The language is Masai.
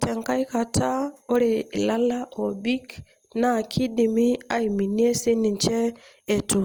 tenkae kata ore ilala obik na kindimi aminie sininche etu